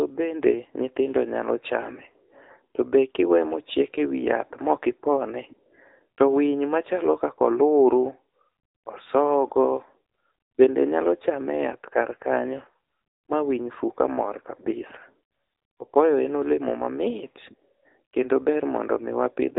bende nyithindo nyalo chame. Bende kiweyo mociek ewi yath maok ipone to winy machalo kaka oluru, osogo bende nyalo chame eyath kar kanyo ma winy fu kamor kabisa. Opoyo en olemo mamit kendo ber mondo wapidhe